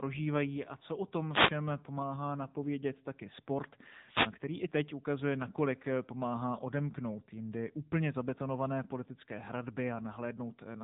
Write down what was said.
prožívají a co o tom všem pomáhá napovědět taky sport, eh, který i teď ukazuje, nakolik pomáhá odemknout jindy úplně zabetonované politické hradby a nahlédnout eh, na